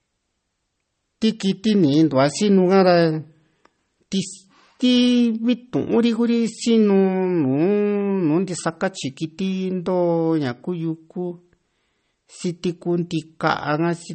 tii kiti n´i ntua sinu ha´ra ti ti viitu ri kuu ri sinu nùù nu ntisa katyi kiti ntoo ña kuu yuku sii ti kuu nti´kaa ha sii